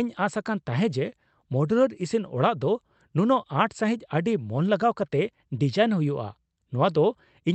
ᱵᱟᱹᱧ ᱟᱸᱥ ᱟᱠᱟᱱ ᱛᱟᱦᱮᱸ ᱡᱮ ᱢᱚᱰᱩᱞᱟᱨ ᱤᱥᱤᱱ ᱚᱲᱟᱜ ᱫᱚ ᱱᱩᱱᱟᱹᱜ ᱟᱸᱴ ᱥᱟᱹᱦᱤᱡ ᱟᱹᱰᱤ ᱢᱚᱱ ᱞᱟᱜᱟᱣ ᱠᱟᱛᱮ ᱰᱤᱡᱟᱭᱤᱱ ᱦᱩᱭᱩᱜᱼᱟ ! ᱱᱚᱶᱟ ᱫᱚ